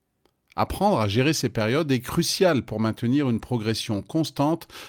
Apprendre à gérer ces périodes est crucial pour maintenir une progression constante